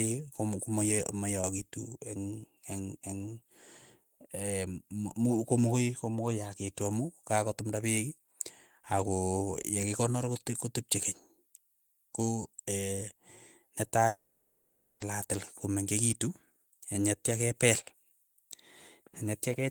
peek kom- kom- koamayakitu eng' eng' eng' mu komoko komokoi yakitu amu kakotumnda peek ako yekikonor kote kotepche keny, ko netai a til komeng'ekitu e netya kepeel, netya